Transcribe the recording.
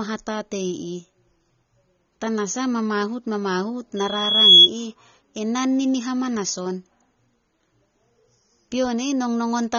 o hatatei ih. Tanasah mamahut- mamahut na rarang i ih, e nan ninih amanas on. Pion e ih, nongnongon